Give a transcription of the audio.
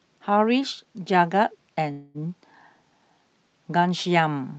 Haresh Jagat and Ghanshyam